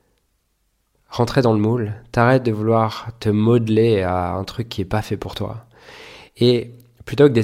rentrer dans le moule, t'arrêtes de vouloir te modeler à un truc qui est pas fait pour toi. Et plutôt que